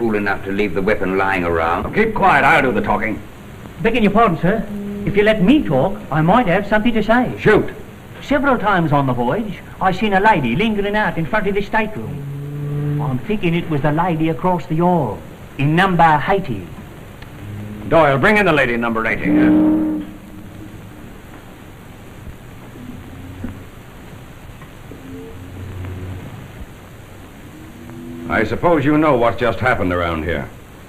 fool enough to leave the weapon lying around? keep quiet. I'll do the talking. Begging your pardon, sir. If you let me talk, I might have something to say. Shoot. Several times on the voyage, I seen a lady lingering out in front of the stateroom. I'm thinking it was the lady across the aisle, in number 80. Doyle, bring in the lady in number 80. I suppose you know what's just happened around here.